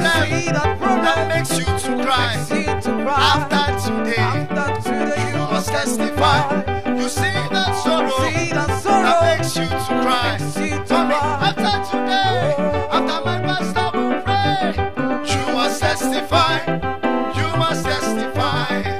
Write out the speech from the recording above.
testify. You see that sorrow, see that, sorrow that makes you to cry. Mommy, you today.